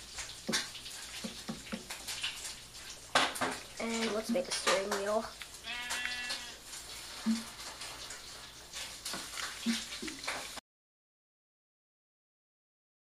let's make a steering wheel. So,